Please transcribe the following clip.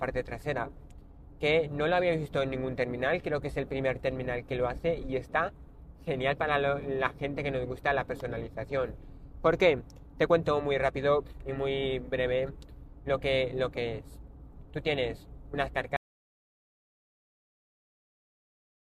parte trasera, que no lo había visto en ningún terminal, creo que es el primer terminal que lo hace y está genial para la gente que nos gusta la personalización. porque Te cuento muy rápido y muy breve lo que, lo que es. Tú tienes unas carcasas